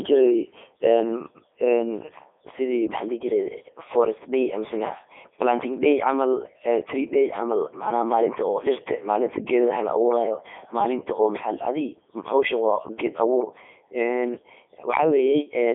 jirey een sidii maxa ladhihi jiree forest day amasana planting day camal tree day camal macnaha malinta oo dhirte malinta gedaha la abuurayo malinta oo maxa adin howshan waa ged abuur een waxa weye